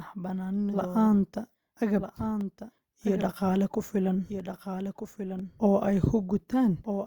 madax-bannaanidooda, la'aanta agab iyo dhaqaale ku filan oo ay ku gutaan